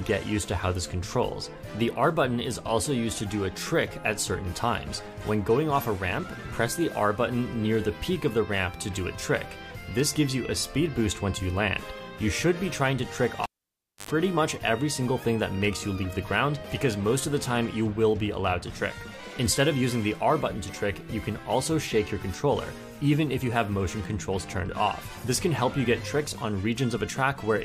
get used to how this controls. The R button is also used to do a trick at certain times. When going off a ramp, press the R button near the peak of the ramp to do a trick. This gives you a speed boost once you land. You should be trying to trick pretty much every single thing that makes you leave the ground, because most of the time you will be allowed to trick. Instead of using the R button to trick, you can also shake your controller, even if you have motion controls turned off. This can help you get tricks on regions of a track where